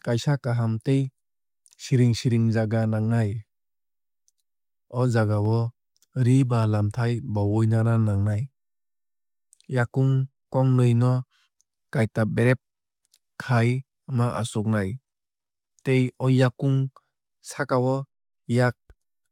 kaisa kaham tei siring siring jaga nangnai. O jagao ree ba lamthai bowui nana nangnai. Yakung kongnwui no kaita bereb khai ma achuknai tei o yakung sakao yak